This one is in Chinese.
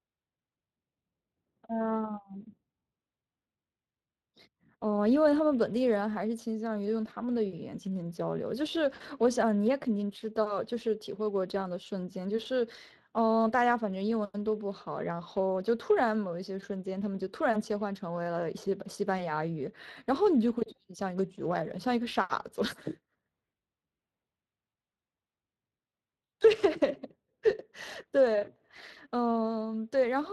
啊，哦，因为他们本地人还是倾向于用他们的语言进行交流。就是我想你也肯定知道，就是体会过这样的瞬间，就是，嗯，大家反正英文都不好，然后就突然某一些瞬间，他们就突然切换成为了一些西班牙语，然后你就会觉得你像一个局外人，像一个傻子。对，嗯，对，然